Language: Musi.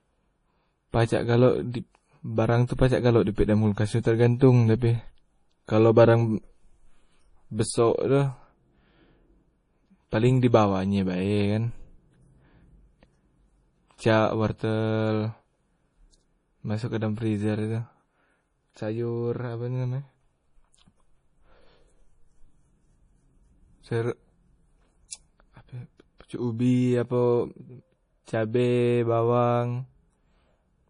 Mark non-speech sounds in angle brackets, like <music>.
pacak galo dib barang tu pacak galok di pek dalam kulkas tu tergantung tapi kalo barang besok tu paleng dibawahnye bae e kan, cak wortel masok ke dalam prizer tu, sayor ape tu name e sayor <noise> ape e po pucok ubi apo cabe, bawang,